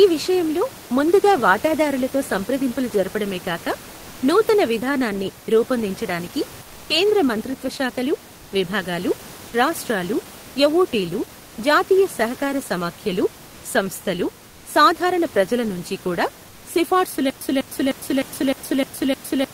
ఈ విషయంలో, ముందుగా వాటాదారులతో సంప్రదింపులు జరపడమే కాక నూతన విధానాన్ని రూపొందించడానికి కేంద్ర మంత్రిత్వ శాఖలు విభాగాలు రాష్ట్రాలు యఊటీలు, జాతీయ సహకార సమాఖ్యలు, సంస్థలు, సాధారణ ప్రజల నుంచి కూడా సిఫార్సులను,